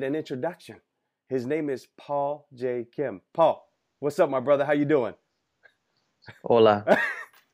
an introduction. His name is Paul J. Kim. Paul, what's up, my brother? How you doing? Hola.